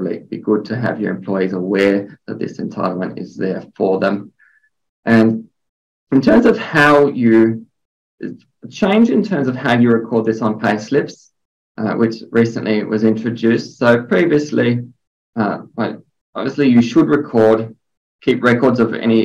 be good to have your employees aware that this entitlement is there for them. And in terms of how you change in terms of how you record this on pay slips, uh, which recently was introduced. So previously, uh, obviously you should record, keep records of any